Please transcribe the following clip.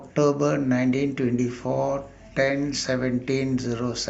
October nineteen twenty four ten seventeen Zero